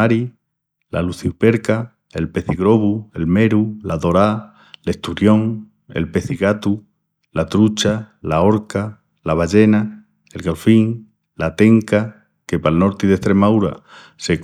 mari, la luciuperca, el peci globu, el meru, la dorá, l'esturión, el peci gatu, la trucha, la orca, la ballena, el galfín, la tenca, que pal norti d'Estremaúra se